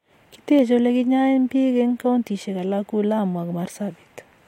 kiteche oleginyoen biik eng kauntishek alak ku lamu ago marsabit